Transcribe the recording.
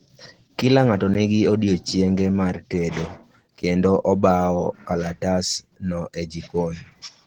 Kila ng'ato ni gi odiechienge mar tendo, kendo obao kalatas no e jokon